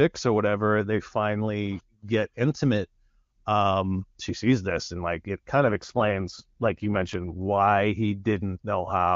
six or whatever, they finally get intimate, um, she sees this and like it kind of explains, like you mentioned, why he didn't know how